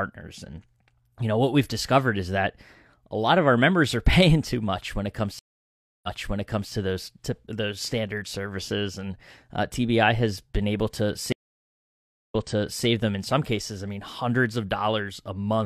partners. And, you know, what we've discovered is that a lot of our members are paying too much when it comes to those to those standard services, and uh, TBI has been able to save them in some cases. I mean, hundreds of dollars a month